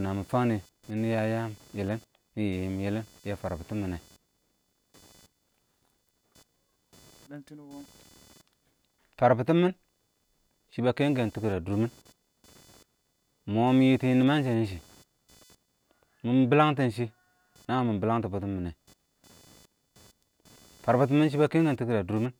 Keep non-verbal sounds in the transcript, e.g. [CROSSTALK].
nə nɪ fəng nɪ nɪ mɪ yəə yəəm yɪlɪn, nɪ yɪɪm yɪlɪn, dɪ fərbʊtʊ mɪn yɛ, dan tinubu fərbɪmɪn shɪ bə kɛm-kɛm tɪkɪr ə dʊrmɪn, ɪng mɔ mɪ yɪtɪ yɪɪm nɪməngshə yɛ shɪ, [NOISE] mɪ bələngtɪ shɪ, [NOISE] nəən mɪ bɪ kəngtɔ bʊtʊmɪn yɛ, [NOISE] fərbɪtɪn mɪn shɪ bə kɛkɛn tɪkɪr ə dʊrmɪn,